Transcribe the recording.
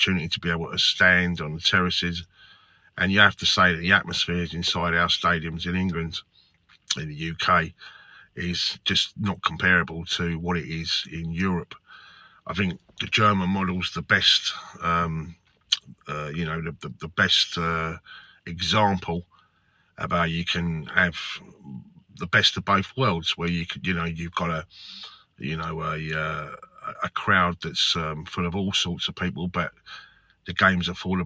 opportunity to be able to stand on the terraces. And you have to say that the atmosphere inside our stadiums in England, in the UK, is just not comparable to what it is in Europe. I think the German model's the best, um, uh, you know, the, the, the best uh, example about you can have the best of both worlds, where you could, you know, you've got a, you know, a uh, a crowd that's um, full of all sorts of people, but the game's affordable